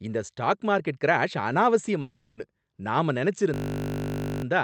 இந்த stock market crash அனாவசியமான ஒன்னு, நாம நினைச்சிருந்தா